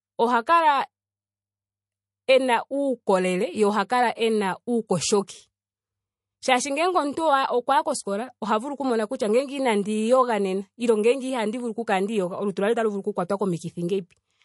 oha kala ena uukolele ye oha kala ena uuyogoki. Shaashi ngele omuntu okwa ya koskola oha vulu oku mona kutya ngele inadi iyoga nena nenge ngele eihandi vulu oku kala ndiiyoga. olutu lwandje otalu vulu oku kwatwa komikithi ngiini.